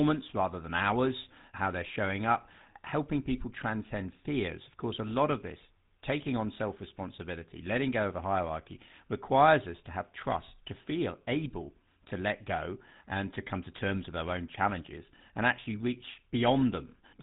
rather than hours, how they're showing up, helping people transcend fears. Of course, a lot of this taking on self responsibility, letting go of a hierarchy, requires us to have trust, to feel able to let go and to come to terms with our own challenges and actually reach beyond them